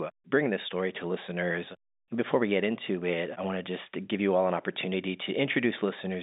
uh, bringing this story to listeners. Before we get into it, I want to just give you all an opportunity to introduce listeners